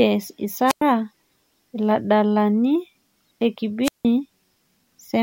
Isara iladalani le Kibini